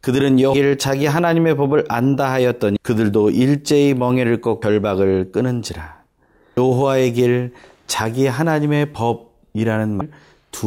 그들은 여호와의 길 자기 하나님의 법을 안다 하였더니 그들도 일제히 멍에를 꺾고 결박을 끊은지라 여호와의 길 자기 하나님의 법이라는 말을 두